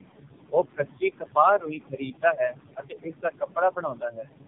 ਉਹ ਕੱਚੀ ਕਪਾਹ ਰੂੰਈ ਖ਼ਰੀਦਦਾ ਹੈ ਅਤੇ ਇਸ ਦਾ ਕੱਪੜਾ ਬਣਾਉਂਦਾ ਹੈ।